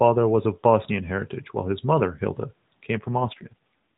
father was of Bosnian heritage while his mother, Hilda, came from Austria.